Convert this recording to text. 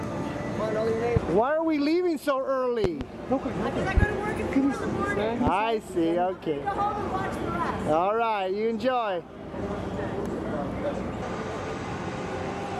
Why are we leaving so early? I see, okay. All right, you enjoy.